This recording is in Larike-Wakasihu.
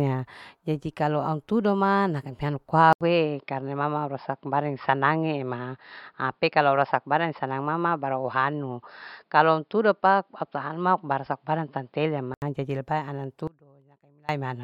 jadi kalu autudo ma naka peanu koaue karena mama au rusak barang sanange ma tapi kalu rasak badan sanang mama baru au ohanu kalu untudo pak akta hanuma barasa badan tantelea ma jadi lebae anan imilae miana